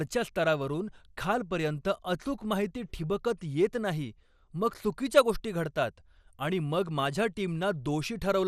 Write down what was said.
वरच्या स्तरावरून खालपर्यन्त अचूक माहिती ठिबकत येत नाही, मग चुकीच्या गोष्टी घडतात आणि मग माझ्या टीमना दोषी ठरवलं